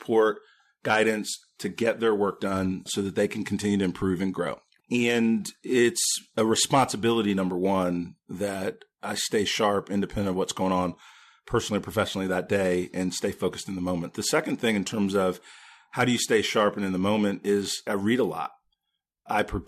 support, guidance to get their work done so that they can continue to improve and grow. And it's a responsibility, number one, that I stay sharp, independent of what's going on personally, professionally that day, and stay focused in the moment. The second thing, in terms of how do you stay sharp and in the moment, is I read a lot. I